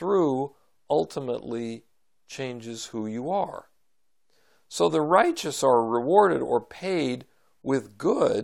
through ultimately changes who you are. So, the righteous are rewarded or paid with good